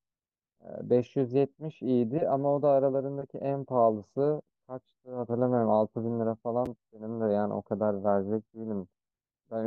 Ee, 570 iyiydi ama o da aralarındaki en pahalısı. Kaçtı hatırlamıyorum. altı bin lira falan. Benim de yani o kadar verecek değilim. Ben